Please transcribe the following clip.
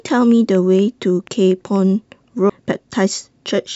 Tell Me The Way to Kay Poh Road Baptist Church